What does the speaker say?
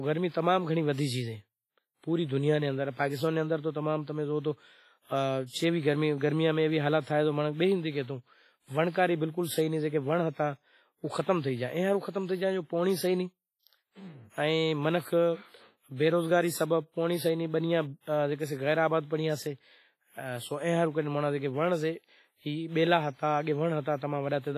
گرمی زام ودھی زاشے۔ تمیں زو ونڑ زکو ہتا او ختم تھئی گیا پانڑی سے نئیں، ائیں منکھ بیروزگاری سبب پانڑی سے نہیں بنیاں جیکا غیرآباد پڑیاں، سو اے ہاروں کرے ونڑ سے جکو بیلا ہتا ونڑ ہتااو